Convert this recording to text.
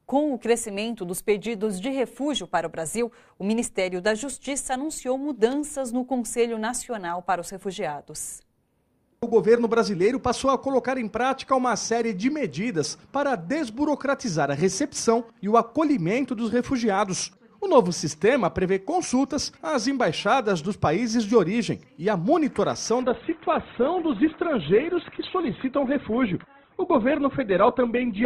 Com o crescimento dos pedidos de refúgio para o Brasil, o Ministério da Justiça anunciou mudanças no Conselho Nacional para os Refugiados. O governo brasileiro passou a colocar em prática uma série de medidas para desburocratizar a recepção e o acolhimento dos refugiados. O novo sistema prevê consultas às embaixadas dos países de origem e a monitoração da situação dos estrangeiros que solicitam refúgio. O governo federal também